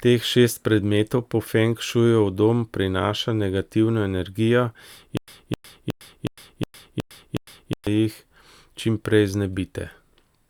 Teh šest predmetov po feng šuju v dom prinaša negativno energijo jih čim prej znebite.